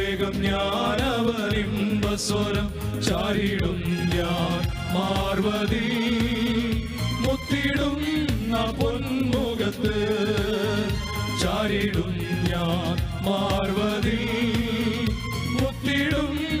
വേഗം ഞാൻ അവനിമ്പസ്വരം ചാരിടും ഞാൻ മാർവതി മുത്തിടും പൊന്മുഖത്ത് ചാരിടും ഞാൻ മാർവതി